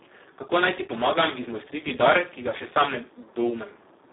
Kako naj ti pomagam izmojstriti dar, ki ga še sam ne doumem?